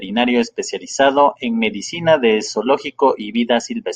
veterinario especializado en medicina de zoológico y vida silvestre.